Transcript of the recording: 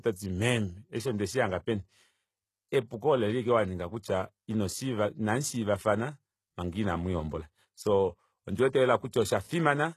toti meme eshi ondeshihanga peni epuko oleli ashike waninga kutya inamushiivafana omanga ina mwiihombola ondiwete kutya oshafimana